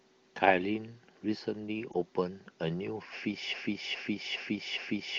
Kaylynn recently opened a new Fish